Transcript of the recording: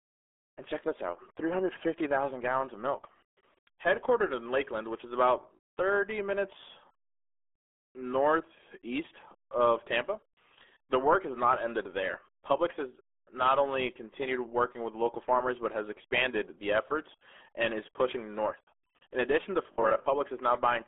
and check this out 350,000 gallons of milk. Headquartered in Lakeland, which is about 30 minutes northeast of Tampa, the work has not ended there. Publix has not only continued working with local farmers, but has expanded the efforts and is pushing north. In addition to Florida, Publix is now buying